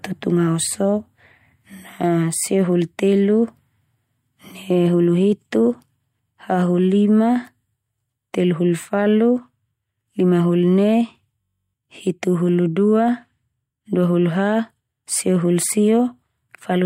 latutungaonso na. Sio hulu telu, ne hulu hitu, ha hulu lima, telu hulu falu, lima hulu ne, hitu hulu dua, dua hulu ha, sio hulu sio, falu